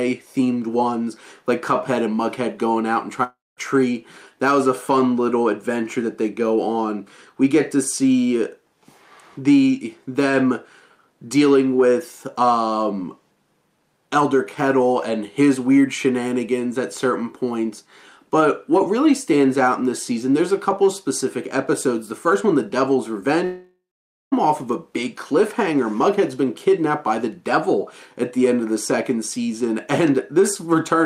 themed ones, like Cuphead and Mughead going out and trying tree. That was a fun little adventure that they go on. We get to see the them dealing with um, Elder Kettle and his weird shenanigans at certain points. But what really stands out in this season, there's a couple specific episodes. The first one, The Devil's Revenge, off of a big cliffhanger. Mughead's been kidnapped by the devil at the end of the second season, and this return